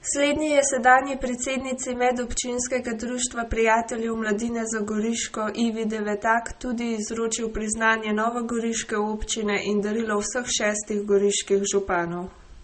Slednji je sedanji predsednici Medobčinskega društva prijateljev mladine za Goriško Ivi Devetak tudi izročil priznanje novogoriške občine in darilo vseh šestih goriških županov.